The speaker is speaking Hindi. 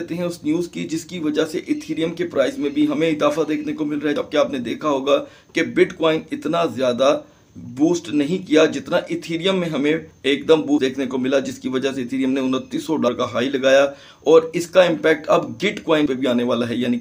लेते हैं उस न्यूज़ की जिसकी वजह से इथीरियम के प्राइस में भी हमें इजाफा देखने को मिल रहा है जबकि आपने देखा होगा कि बिटकॉइन इतना ज़्यादा बूस्ट नहीं किया जितना इथीरियम में हमें एकदम बूस्ट देखने को मिला जिसकी वजह से इथीरियम ने उनतीस डॉलर का हाई लगाया और इसका इम्पैक्ट अब गिट क्वाइन पर भी आने वाला है यानी